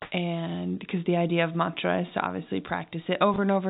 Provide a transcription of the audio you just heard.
and because the idea of mantra is to obviously practice it over and over